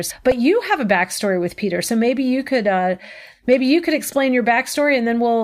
But you have a backstory with Peter, so maybe you could uh, maybe you could explain your backstory, and then we'll